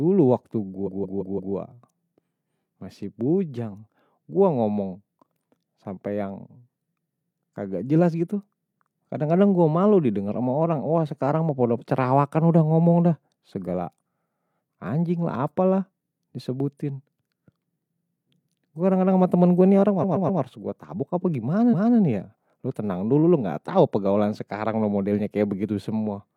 dulu waktu gue masih bujang gue ngomong sampai yang kagak jelas gitu kadang-kadang gue malu didengar sama orang wah sekarang maupun cerawakan udah ngomong dah segala anjing lah apalah disebutin gue kadang kadang sama temen gue nih orang harus gue tabok apagimana nih ya lu tenang dulu lu ga tau pegawulan sekarang loh modelnya kayak begitu semua